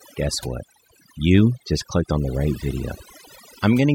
guess what? You just clicked on the right video. I'm going to